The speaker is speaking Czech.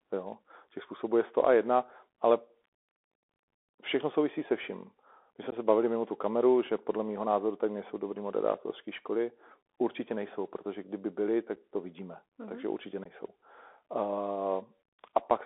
Jo? Těch způsobů je 101, ale všechno souvisí se vším. My jsme se bavili mimo tu kameru, že podle mého názoru tak nejsou dobrý moderátorské školy. Určitě nejsou, protože kdyby byly, tak to vidíme. Mm-hmm. Takže určitě nejsou. Uh, a pak